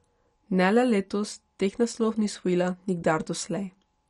Ne le letos, teh naslovov ni osvojila nikdar doslej.